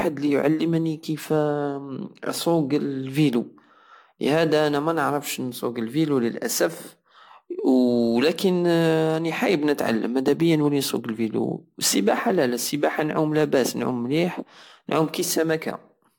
أحد ليعلمني كيف اصوق الفيلو لهادا انا مانعرفش نصوق الفيلو للاسف ولكن انى حايب نتعلم مدابيا نصوق الفيلو السيباحة لالا السيباحة نعوم لاباس نعوم مليح نعوم كي السمكة